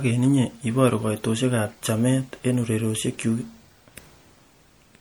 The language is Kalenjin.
en inye iboru koitosyek ab chamet en ureryosyekyuk ii